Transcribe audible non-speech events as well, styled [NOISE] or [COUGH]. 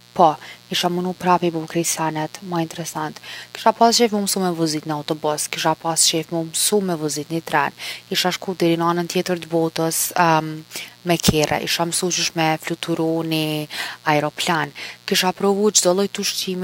po isha munu prap mi bo krejt senet ma interesant. Kisha pas qef me u msu me vozit ni autobus. Kisha pas qef mu msu me vozit ni tren. Isha shku deri n’anën tjetër t’botës [HESITATION] me kerre. Isha msu qysh me fluturu ni ajroplan. Kisha provu çdo lloj t’ushqimit